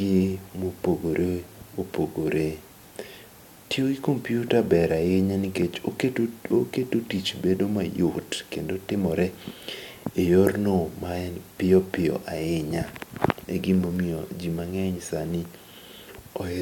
mopogore opogore. Tiyo gi kompyuta ber ahinya nikech oketo tich bedo myot kendo timore eyor no ma en piyo piyo ahinya. E gimomiyo ji mang'eny sani